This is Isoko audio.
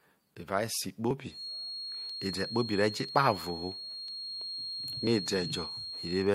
evao esi kpo bi ede kpobi re jo ekpovo lo eme ede jo re wo